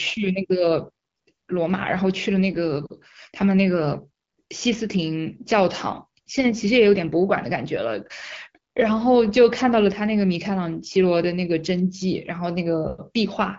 去那个罗马，然后去了那个他们那个西斯廷教堂，现在其实也有点博物馆的感觉了。然后就看到了他那个米开朗基罗的那个真迹，然后那个壁画，